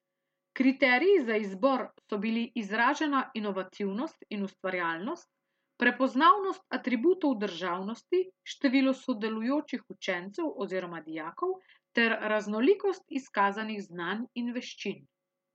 Kriteriji za izbor so bili izražena inovativnost in ustvarjalnost, prepoznavnost atributov državnosti, število sodelujočih učencev oziroma dijakov ter raznolikost izkazanih znanj in veščin.